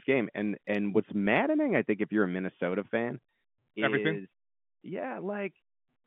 game, and and what's maddening, I think, if you're a Minnesota fan, everything yeah, like